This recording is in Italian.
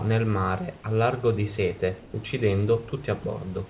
nel mare al largo di Sète, uccidendo tutti a bordo.